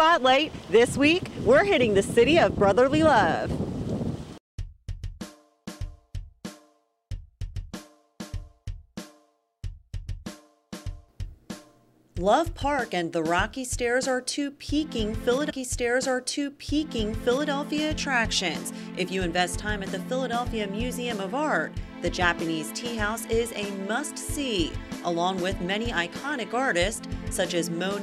spotlight. This week, we're hitting the city of brotherly love. Love Park and the Rocky Stairs are two peaking Philadelphia attractions. If you invest time at the Philadelphia Museum of Art, the Japanese Tea House is a must see, along with many iconic artists such as Monet,